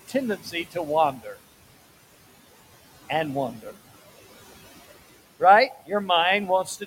tendency to wander and wonder right? Your mind wants to